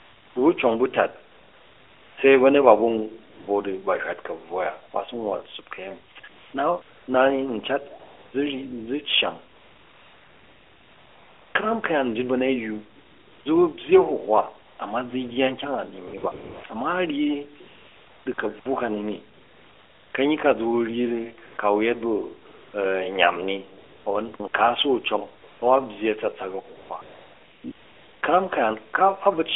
Ku cong bu̱ tat se ba̱ nyet ba̱n bvwo din ba bu nbvwo di ba hywat ka̱bvu a̱ya ka̱fun ba su nwwa tsuup ka̱yemi, now na ni n cat zu ryi zu cyang, ka̱ram ka̱yaan nyit ba̱nyeyyu zu wu byyi a̱huhwa ama zu yya nkyang a myimm hi ba amma a ryyi di ka̱bvwu ka ni ni ka̱nyyi ka zu wu ryyi ni kawu yet ba nyam ni, a̱won nka asu wu cong a wa byyi a̱tsatsak a̱huhwa ka̱ram ka̱yaan ka ba̱